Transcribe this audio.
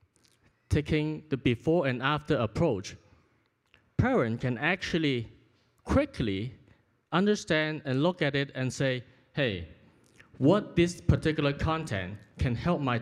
taking the before and after approach. Parent can actually quickly understand and look at it and say, hey, what this particular content can help my